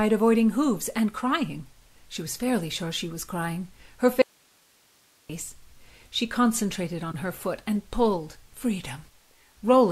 avoiding hooves and crying. She was fairly sure she was crying. Her face case. She concentrated on her foot and pulled. Freedom. Rolling,